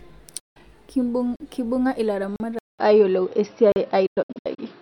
Kibunga ilaramatak ayioluo esiai aitobiraki